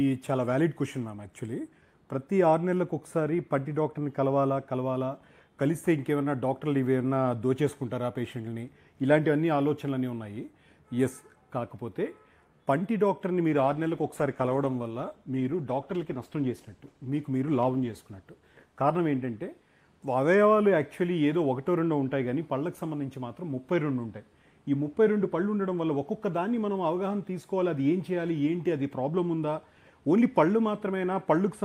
చాలా valid question ma'am actually ప్రతి ఆరు నెలలకు ఒకసారి పంటి డాక్టర్ని కలవాలా కలవాలా కలిస్తే ఇంకేమైనా డాక్టర్లు ఇవేమన్నా దోచేసుకుంటారా పేషెంట్ని ఇలాంటివన్నీ ఆలోచనలు అన్నీ ఉన్నాయి ఎస్ కాకపోతే పంటి డాక్టర్ని మీరు ఆరు నెలలకు ఒకసారి కలవడం వల్ల మీరు డాక్టర్లకి నష్టం చేసినట్టు మీకు మీరు లాభం చేసుకున్నట్టు కారణం ఏంటంటే అవయవాలు యాక్చువల్లీ ఏదో ఒకటో రెండో ఉంటాయి కానీ పళ్ళకు సంబంధించి మాత్రం ముప్పై రెండు ఉంటాయి ఈ ముప్పై రెండు పళ్ళు ఉండడం వల్ల ఒక్కొక్క దాన్ని మనం అవగాహన తీసుకోవాలి అది ఏం చేయాలి ఏంటి అది ప్రాబ్లం ఉందా ఓన్లీ పళ్ళు మాత్రమేనా పళ్ళుకు